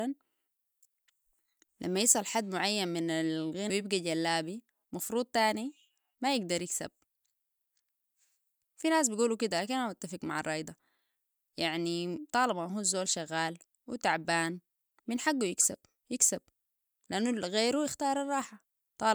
لما يصل حد معين من الغنى ويبقى جلابي مفروض تاني ما يقدر يكسب في ناس بيقولوا كده انا متفق معالراي ده يعني طالما هو الزول شغال وتعبان من حقه يكسب يكسب لانو غيره اختار الراحة طالما